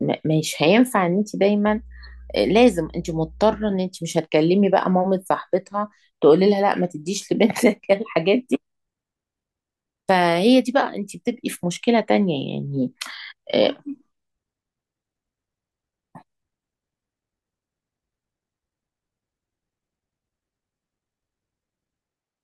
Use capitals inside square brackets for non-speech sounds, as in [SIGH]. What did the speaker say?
مش هينفع ان انت دايما آه، لازم انت مضطرة ان انت مش هتكلمي بقى مامة صاحبتها تقولي لها لا ما تديش لبنتك [LAUGHS] الحاجات دي فهي دي بقى انت بتبقي في مشكلة تانية يعني آه،